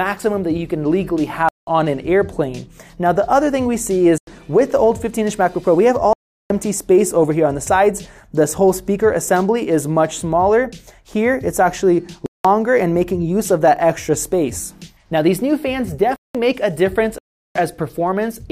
maximum that you can legally have on an airplane. Now, the other thing we see is with the old 15 inch MacBook Pro, we have all empty space over here on the sides. This whole speaker assembly is much smaller. Here, it's actually longer and making use of that extra space. Now these new fans definitely make a difference as performance